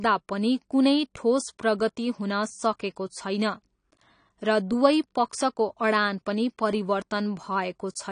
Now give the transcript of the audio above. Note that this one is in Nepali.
पनि कुनै ठोस प्रगति हुन सकेको छैन र दुवै पक्षको अडान पनि परिवर्तन भएको